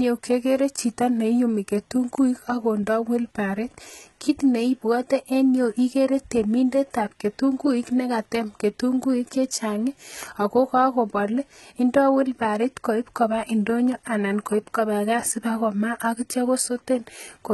yu kekere chito neiyumi ketunguik akondoi wilbaroit kiit neibwotei en yu ikere temindetab ketunguik nekatem ketunguik chechang' ako kakobol indoi wilbaroit koib kopa ndonyo anan koib koba kaa asipikomaa akityo kosoten